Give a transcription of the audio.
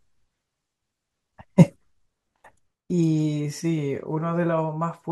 Y sí, uno de los más